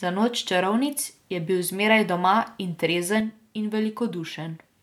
Za noč čarovnic je bil zmeraj doma in trezen in velikodušen.